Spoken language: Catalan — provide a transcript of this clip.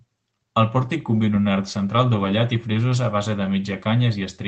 El pòrtic combina un arc central dovellat i frisos a base de mitjacanyes i